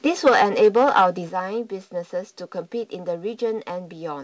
this will enable our design businesses to compete in the region and beyond